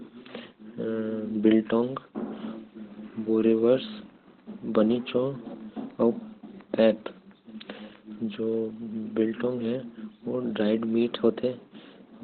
Biltong, boerewors, bobotie अउ malva pudding. एहि सब वहा के